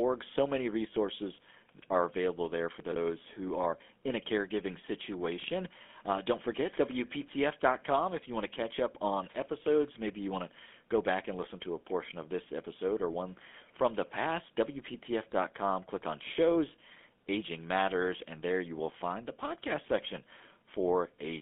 So many resources are available there for those who are in a caregiving situation. Uh, don't forget WPTF.com if you want to catch up on episodes. Maybe you want to go back and listen to a portion of this episode or one from the past. WPTF.com, click on shows, Aging Matters, and there you will find the podcast section for